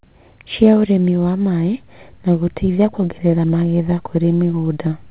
cia ũrĩmi wa maĩ na gũteithia kuongerera magetha kũrĩ mĩgũnda.